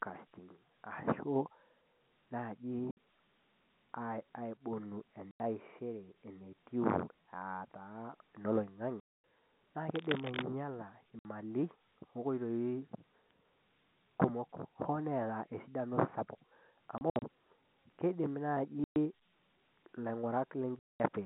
forecasting, arashu naaji aibonu entaisere, enetiu aa taa enoloing'ang'e, naa keidim ainyala imali o nkoitoi kumok, hoo neata esidano sappuk amu, keidim naaji ilaing'urak lenkijape,